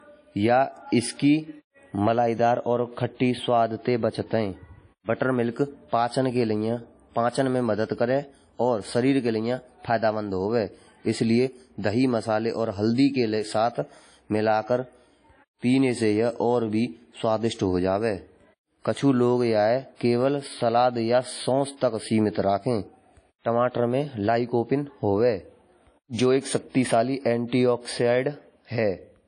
या इसकी मलाईदार और खट्टी स्वाद ते बचाते हैं। बटरमिल्क पाचन के लइया पाचन में मदद करें और शरीर के लइया फायदेमंद होवे। इसलिए दही मसाले और हल्दी के लिए साथ मिलाकर पीने से या और भी स्वादिष्ट हो जावे। कछू लोग याये केवल सलाद या सॉस तक सीमित रखे। टमाटर में लाइकोपिन होवे। जो एक शक्तिशाली एंटीऑक्सीडेंट है।